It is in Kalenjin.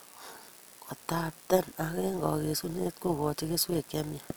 kotaapten ak eng' kagesunet kogoochi kesweek che myach